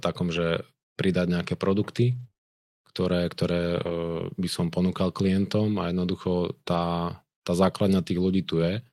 takom, že pridať nejaké produkty, ktoré, ktoré e, by som ponúkal klientom a jednoducho tá, tá základňa tých ľudí tu je